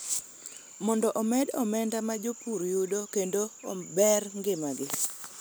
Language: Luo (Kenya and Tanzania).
mondo omed omenda ma jopur yudo kendo ober ngimagi.